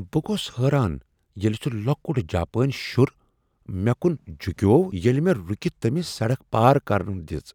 بہٕ گوس حٲران ییلِہ سُہ لۄکُٹ جاپٲنۍ شُر مےٚ کُن جوکِیو ییلِہ مےٚ رُکِتھ تٔمِس سڑک پار کرنہٕ دِژ۔